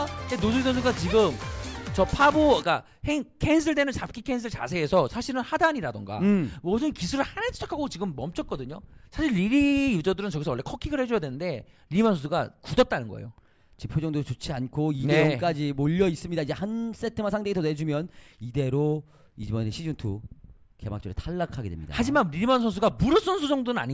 노승희 선수가 지금 저 파보 그러니까 행, 캔슬되는 잡기 캔슬 자세에서 사실은 하단이라던가 음. 모든 기술을 하나씩 착하고 지금 멈췄거든요. 사실 리리 유저들은 저기서 원래 커킥을 해줘야 되는데 리만 선수가 굳었다는 거예요. 표정도 좋지 않고 2대 네. 0까지 몰려 있습니다. 이제 한 세트만 상대에더 내주면 이대로 이번에 시즌 2 개막전에 탈락하게 됩니다. 하지만 리만 선수가 무릎 선수 정도는